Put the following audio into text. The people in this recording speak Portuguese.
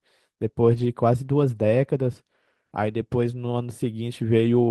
depois de quase duas décadas. Aí depois, no ano seguinte, veio